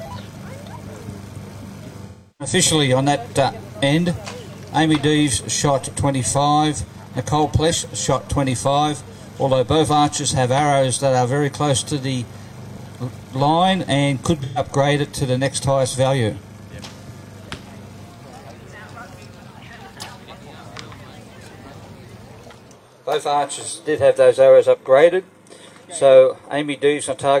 Unofficially on that uh, end, Aimee Deaves shot 25, Nicole Pless shot 25, although both archers have arrows that are very close to the line and could upgraded to the next highest value. Both archers did have those arrows upgraded. So Aimee Deaves target